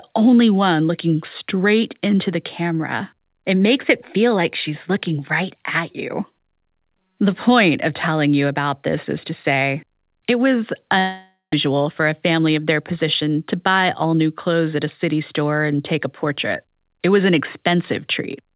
only one looking straight into the camera. It makes it feel like she's looking right at you. The point of telling you about this is to say it was unusual for a family of their position to buy all new clothes at a city store and take a portrait. It was an expensive treat.